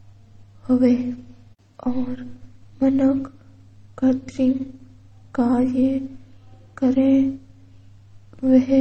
बे